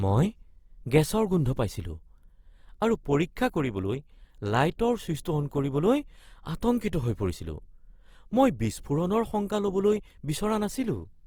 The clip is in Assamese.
মই গেছৰ গোন্ধ পাইছিলো আৰু পৰীক্ষা কৰিবলৈ লাইটৰ চুইছটো অন কৰিবলৈ আতংকিত হৈ পৰিছিলোঁ। মই বিস্ফোৰণৰ শংকা ল'ব বিচৰা নাছিলোঁ।